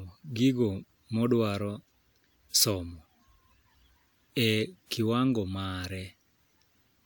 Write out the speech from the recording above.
gigo modwaro somo e kiwango mare